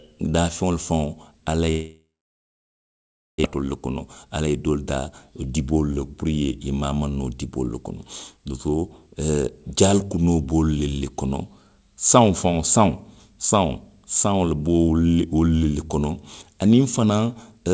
daafeŋolu faŋo, ala ye waatoolu le kono, ala ye doolu daa diboolu le kono puru i ye maamaŋ diboolu le kono. Woto. oo, jaali kunoo be wolu lelu kono. Saŋo faŋo saŋo, saŋo, saŋo be wolu, wolu lelu kono. Aniŋ fanaŋ,